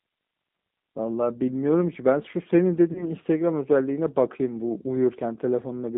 Vallahi bilmiyorum ki. Ben şu senin dediğin Instagram özelliğine bakayım bu uyurken telefonunu